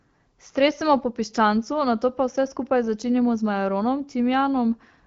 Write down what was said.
Stresemo po piščancu, nato pa vse skupaj začinimo z majaronom, timijanom,